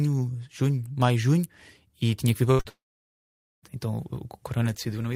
junho, junho, maio, junho e tinha que vir para Portugal então o Corona decidiu não